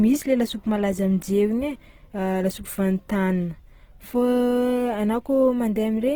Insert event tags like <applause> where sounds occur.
misy le lasopy malaza amin-jeo igny ai <hesitation> lasopy van-tan fa anà kôa mandeha am'regny